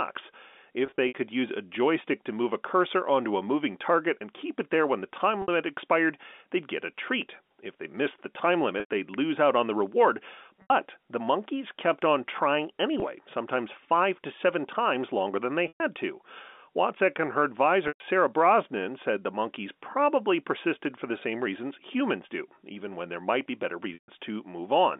If they could use a joystick to move a cursor onto a moving target and keep it there when the time limit expired, they'd get a treat. If they missed the time limit, they'd lose out on the reward. But the monkeys kept on trying anyway, sometimes five to seven times longer than they had to. Watzek and her advisor Sarah Brosnan said the monkeys probably persisted for the same reasons humans do, even when there might be better reasons to move on.